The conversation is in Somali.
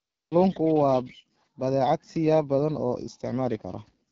Kalluunku waa badeecad siyaabo badan loo isticmaali karo.